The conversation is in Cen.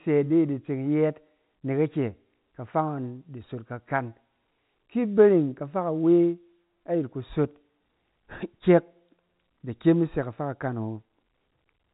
sɛ ide idi tseng yɛɛt, nek akyɛ? Kafa nghɔn ka di sot kakan. Ki ibereng kafa kawe ayit kusot kyɛk ida kyem isɛ kafa kakan awo.